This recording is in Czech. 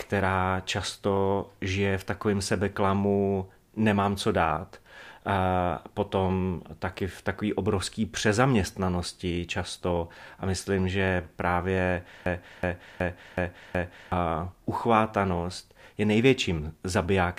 která často žije v takovém sebeklamu nemám co dát, a eh, potom taky v takové obrovské přezaměstnanosti často a myslím, že právě uchvátanost je největším zabijákem